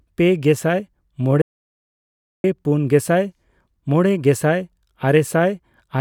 ,ᱯᱮ ᱜᱮᱥᱟᱭ ,ᱢᱚᱲᱮᱥᱟᱭ ,ᱯᱮ ᱯᱩᱱ ᱜᱮᱥᱟᱭ ,ᱢᱚᱲᱮ ᱜᱮᱥᱟᱭ ,ᱟᱨᱮᱥᱟᱭ